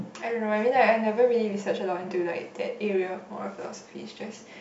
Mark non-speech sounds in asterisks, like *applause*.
*noise* I don't know I mean I I never really research a lot into like that area of moral philosophy it's just